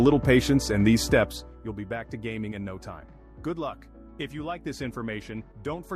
little patience and these steps, you'll be back to gaming in no time. Good luck! If you like this information, don't